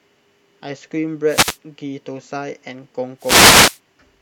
Ice Cream Bread Ghee Thosai and Gong Gong